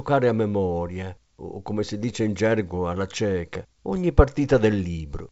giocare a memoria, o come si dice in gergo alla cieca, ogni partita del libro.